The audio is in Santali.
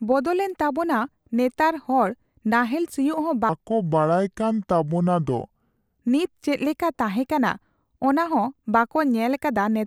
ᱵᱚᱫᱚᱞ ᱮᱱ ᱛᱟᱵᱳᱱᱟ ᱱᱮᱛᱟᱨ ᱦᱚᱲ ᱱᱟᱦᱮᱞ ᱥᱤᱭᱳᱜ ᱦᱚᱸ ᱵᱟᱠᱚ ᱵᱟᱲᱟᱭ ᱠᱟᱱ ᱛᱟᱵᱳᱱᱟ ᱫᱚ ᱱᱤᱛ ᱪᱮᱫ ᱞᱮᱠᱟ ᱛᱟᱸᱦᱮ ᱠᱟᱱᱟ ᱚᱱᱟᱦᱚᱸ ᱵᱟᱠᱚ ᱧᱮᱞ ᱠᱟᱫᱟ ᱱᱮᱛᱟᱨ